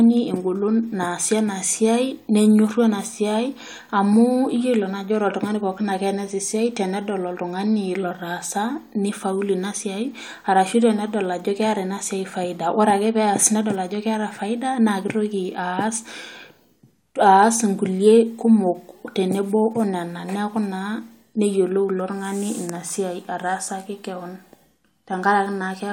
engolon naasie ina siai nenyoru ena siai amu iyiolo naa ajo ore pooki tungani tenes esia ore pee edol oltungani otaasa nifaulu ina siai, orashu tenedol ajo keeta ina siai faida ,ore tenedol ajo keeta faida neitoki aas nkulie kumok tenebo onena neeku naa neyiou ilo tungani ina siai ataasaki keon.